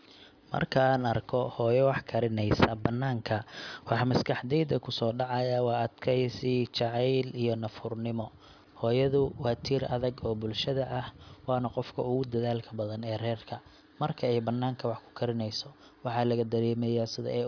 Markaan arko hooyo wax karineysa bannaanka, waxa maskaxdayda kusoo dhacaya waa adkaysi, jacayl iyo naf-hurnimo. Hooyadu waa tiir adag oo bulshada ah, waana qofka ugu dadaalka badan ee reerka. Marka ay banaanka wax ku karinayso, waxaa laga dareemayaa sida ay